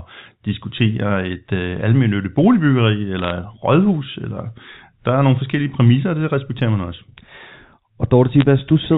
diskutere et øh, almindeligt boligbyggeri, eller et rådhus, eller der er nogle forskellige præmisser, og det respekterer man også. Og Dorte Sibas, du sidder